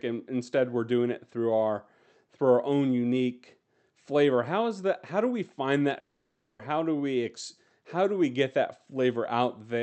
and instead we're doing it through our through our own unique flavor, how is that? How do we find that How do we ex, how do we get that flavor out